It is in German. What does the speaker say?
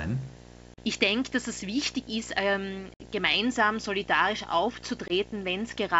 sein? Ich denke, dass es wichtig ist, ähm, gemeinsam solidarisch aufzutreten, wenn es gerade